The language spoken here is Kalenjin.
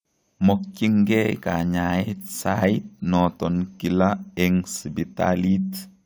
Mokyinkee kanyaeet saiit noton kila eng sipitalit